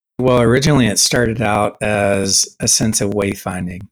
Well, originally it started out as a sense of wayfinding